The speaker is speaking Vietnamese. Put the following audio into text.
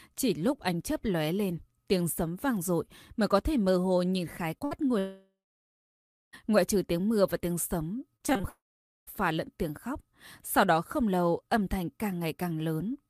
chỉ lúc ánh chớp lóe lên, tiếng sấm vang dội mới có thể mơ hồ nhìn khái quát ngôi Ngoại trừ tiếng mưa và tiếng sấm, trong phả lẫn tiếng khóc. Sau đó không lâu, âm thanh càng ngày càng lớn,